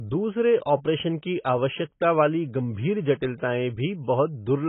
दूसरे ऑपरेशन की आवश्यकता वाली गंभीर जटिलताएँ भी बहुत दुर्लभ